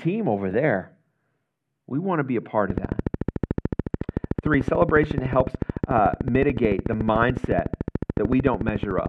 team over there. We want to be a part of that. Three, celebration helps uh, mitigate the mindset that we don't measure